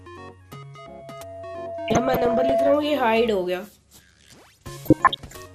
यहाँ मैं नंबर लिख रहा हूँ ये हाइड हो गया